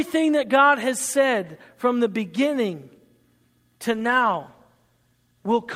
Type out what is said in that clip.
that God has said from the beginning to now will